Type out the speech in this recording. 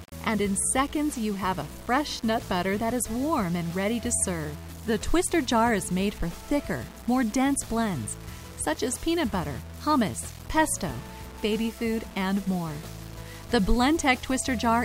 and in seconds, you have a fresh nut butter that is warm and ready to serve. The twister jar is made for thicker, more dense blends, such as peanut butter, hummus, pesto, baby food, and more. The Blendtec Twister Jar